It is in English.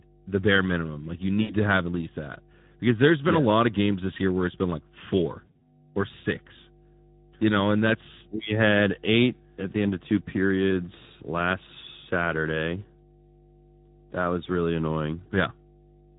the bare minimum. Like you need to have at least that because there's been yeah. a lot of games this year where it's been like four or six, you know, and that's we had eight at the end of two periods last Saturday. That was really annoying. Yeah.